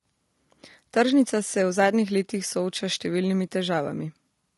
Tržnica se v zadnjih letih sooča s številnimi težavami.